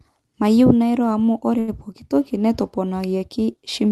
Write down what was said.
Mayieu nairo amu ore pokitoki netoponayioki shimbi.